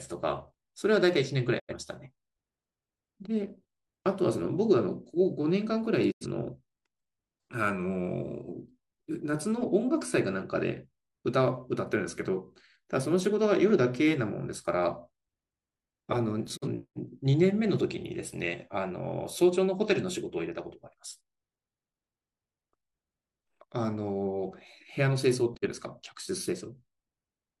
つとか、それは大体1年くらましたね。で、あとはその僕あの、ここ5年間くらい、の、あの、夏の音楽祭かなんかで歌、歌ってるんですけど、ただその仕事が夜だけなもんですから、あの、その2年目の時にですね、あの、早朝のホテルの仕事を入れたことがあります。あの、部屋の清掃っんですか、客室清掃。